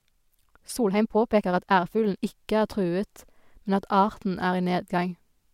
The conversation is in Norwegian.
Solheim påpeker at ærfuglen ikke er truet, men at arten er i nedgang.